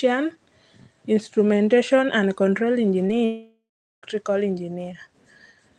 instrumentation and control engineer electrical engineer.